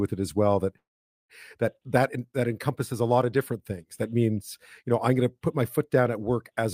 with it as well. That that that that encompasses a lot of different things. That means, you know, I'm going to put my foot down at work as